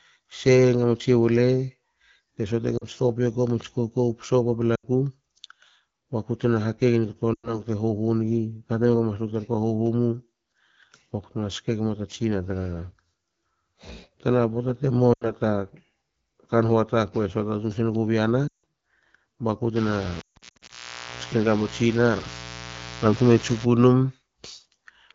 sei enga matsi wele te sotenga mats tepeko. mats kokou poso paplaku bakutna hakegen i ktolna bakte huhu ngi hatimenga maslu terko,"huhu mu baktna stegma tatsi yana tgaga,"tana poata temua ta kan huata kue soata tun sengu biana bakutna tspenga matsi yana balam teme tsupu num